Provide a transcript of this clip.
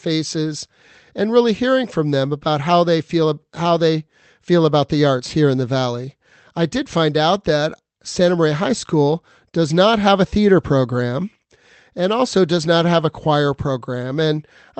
faces and really hearing from them about how they feel how they feel about the arts here in the valley. I did find out that Santa Maria High School does not have a theater program and also does not have a choir program. And